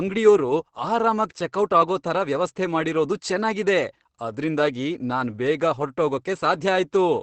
ಅಂಗ್ಡಿಯೋರು ಆರಾಮಾಗ್ ಚೆಕ್ಔಟ್ ಆಗೋ ಥರ ವ್ಯವಸ್ಥೆ ಮಾಡಿರೋದು ಚೆನಾಗಿದೆ, ಅದ್ರಿಂದಾಗಿ ನಾನ್ ಬೇಗ ಹೊರ್ಟ್ಹೋಗಕ್ಕೆ ಸಾಧ್ಯ ಆಯ್ತು.